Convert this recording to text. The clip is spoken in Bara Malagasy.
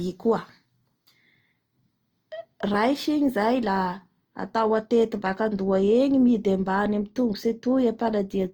koa la atao atety baka andoa egny midy ambany amin'ny tongotsy atoy paladia